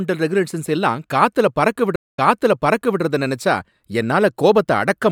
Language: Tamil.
ரெகுலேஷன்ஸ எல்லாம் காத்துல பறக்க விடறத நனைச்சா என்னால கோபத்த அடக்க